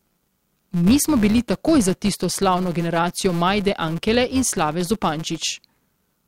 Mi smo bili takoj za tisto slavno generacijo Majde Ankele in Slave Zupančič.